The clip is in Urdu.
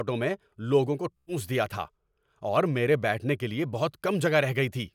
آٹو میں لوگوں کو ٹھونس دیا تھا اور میرے بیٹھنے کے لیے بہت کم جگہ رہ گئی تھی۔